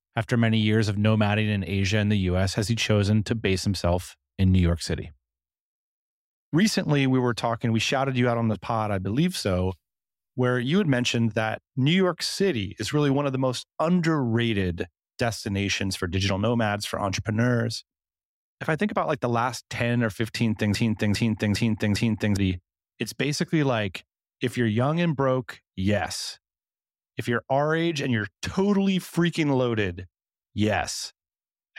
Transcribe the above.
after many years of nomading in Asia and the US, has he chosen to base himself in New York City? Recently, we were talking, we shouted you out on the pod, I believe so, where you had mentioned that New York City is really one of the most underrated destinations for digital nomads, for entrepreneurs. If I think about like the last 10 or 15 things City, it's basically like if you're young and broke, yes. If you're our age and you're totally freaking loaded, yes.